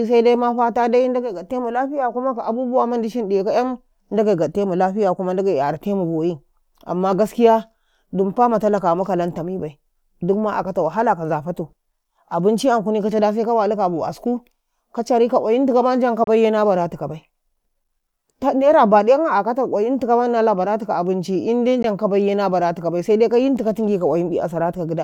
sa dai ma fata Ndage gatte mu lafiya kuma ka abubuwa mandashin Ndage em ndge gattemu lafiya kuma Ndage 'yarate mu boyi amma gaskiya dumfama talaka mu kalan ta mui bai duma aka wahala ka nzafata abinci afa dase ka waluko a bo asku kwayintima njanka baiye na baratuka bai nera baɗu akata kwayintika abinci in dai njanka baiye na baratibai sai dai ka yintu ka tingi ka kwayinƃi a saratikau